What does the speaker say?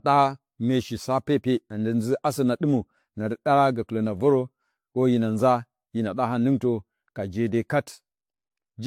ɗaa meshi sa pepe, na nda zɨ hasə na dɨmə, na dɨ ɗaara gəkɨlə na fə rə və rə o hina nza hina ɗa ha nɨngtə ka je de kat,